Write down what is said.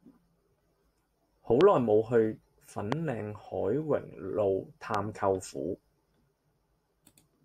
好耐無去粉嶺凱榮路探舅父